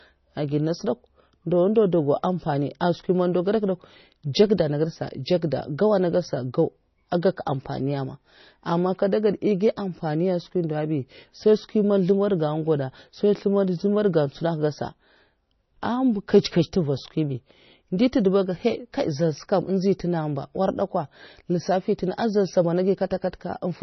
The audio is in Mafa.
agèda nasa dèkw ndawa ndawa ndè ngwo ampani skwi man ndo gadakh ndè kwa ndjèkda nagèdsa ndjèkda gwowa nagadsa ngwaw nasa èhgèk ampaniiya ma aman nkè ngad èhgyi ampani an skwi ndo bi nsèi nskwi man ngèd ga ngwoda ngèdsa amba nkèjh nkèjh ntèva nskwi bi ndi ntèba sa ntègèdka nhèy zan nsa nhzyi ntènga nmba nwardèkwa lisafi ntènga mba nzansa ndèkwa managyi nkèta nkèta nfuda